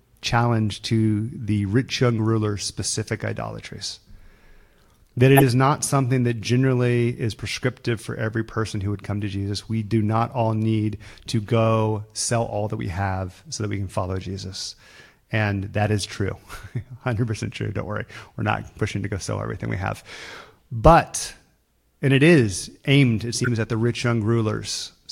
challenge to the rich young ruler's specific idolatries. That it is not something that generally is prescriptive for every person who would come to Jesus. We do not all need to go sell all that we have so that we can follow Jesus. And that is true. 100% true. Don't worry. We're not pushing to go sell everything we have. But, and it is aimed, it seems, at the rich young rulers,